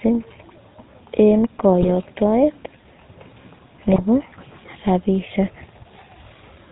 eng kayoktoet nebo rapishek.